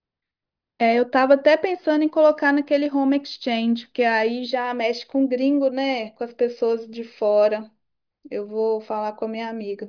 É, eu tava até pensando em colocar naquele home exchange, porque aí já mexe com gringo, né? Com as pessoas de fora. Eu vou falar com a minha amiga,